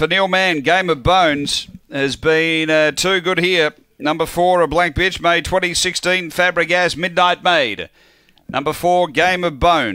for Neil Mann. Game of Bones has been uh, too good here. Number four, A Blank Bitch, May 2016, Fabregas, Midnight Maid. Number four, Game of Bones.